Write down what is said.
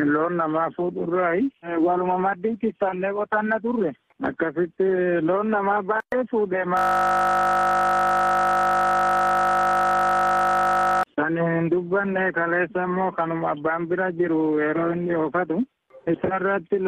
loon namaa fuudhurraayi. Waluma na turre. Akkasitti loon namaa baay'ee fuudhe Kan dubbanne kaleessa immoo kanuma abbaan bira jiru yeroo inni oofatu Isaan irratti